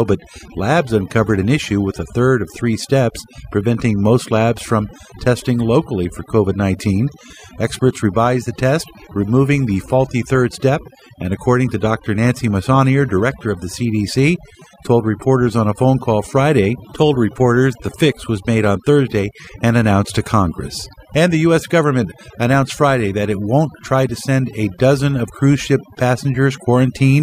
but labs uncovered an issue with a third of three steps, preventing most labs from testing locally for COVID 19. Experts revised the test, removing the faulty third step, and according to Dr. Nancy Messonnier, director of the CDC, told reporters on a phone call Friday, told reporters the fix was made on Thursday and announced to Congress. And the U.S. government announced Friday that it won't try to send a dozen of cruise ship passengers quarantined